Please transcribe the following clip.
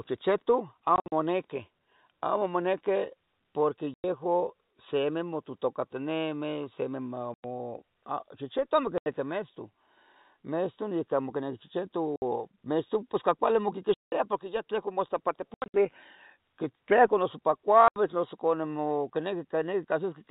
chechetu amo moniquih, amo moniquih porque yehu simi mototocatinemih, simi mamo chechetu amo quiniqui mestu, mestu noyihqui amo quiniqui chechetu, mestu pos ca cuali quimoquixtilia, porque yeh tlehco mas ca pantipontli, tlehco mas pa pobitl noso ca quiniqui, quiniquih cahsisqueh